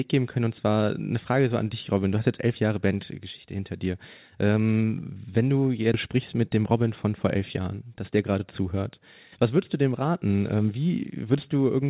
Weg geben können. Und zwar eine Frage so an dich, Robin. Du hast jetzt elf Jahre Bandgeschichte hinter dir. Ähm, wenn du jetzt sprichst mit dem Robin von vor elf Jahren, dass der gerade zuhört, was würdest du dem raten? Ähm, wie würdest du